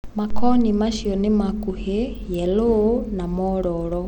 Makoni macio nĩmakuhĩ ,yeloo na mororo.